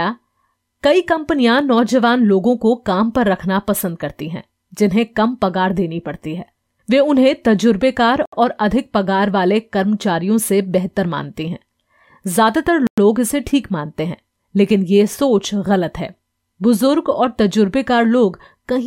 गया कई कंपनियां नौजवान लोगों को काम पर रखना पसंद करती हैं जिन्हें कम पगार देनी पड़ती है वे उन्हें तजुर्बेकार और अधिक पगार वाले कर्मचारियों से बेहतर मानते हैं ज्यादातर लोग इसे ठीक मानते हैं लेकिन ये सोच गलत है बुजुर्ग और तजुर्बेकार लोग कहीं